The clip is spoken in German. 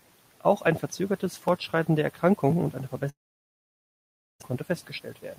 Auch ein verzögertes Fortschreiten der Erkrankung und eine verbesserte konnte festgestellt werden.